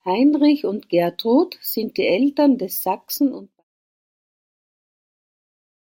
Heinrich und Gertrud sind die Eltern des Sachsen- und Bayernherzogs